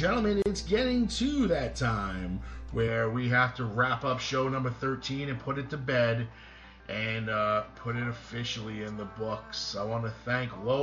gentlemen, it's getting to that time where we have to wrap up show number 13 and put it to bed and uh, put it officially in the books. I want to thank Low